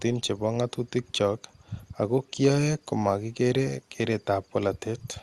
chebo ngatutik chok ako kiyae komakikere kereetab polatet